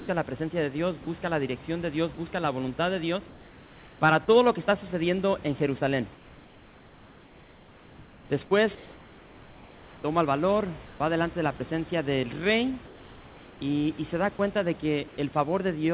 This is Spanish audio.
la presencia de Dios, busca la dirección de Dios, busca la voluntad de Dios para todo lo que está sucediendo en Jerusalén. Después toma el valor, va delante de la presencia del rey y, se da cuenta de que el favor de Dios